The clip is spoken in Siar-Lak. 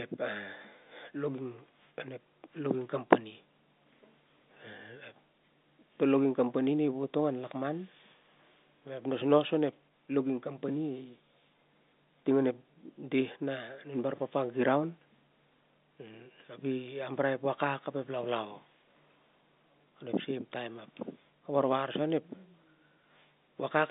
a logging, logging company to nosnos onep logging an mi wof tong lakman an ep deh na nun bar papa giraun ap i embrace ep wakak ap ep laulau onep save taim ap a war war sa nep wakak